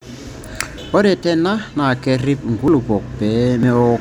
Ore tena naa kerrip nkulupuok pee meok enkop enkare